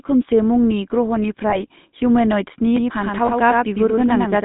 रोखोमसे मुंनि ग्रहनिफ्राय हिउमेन'इड्सनि फानथाव गाब बिगुरगोनां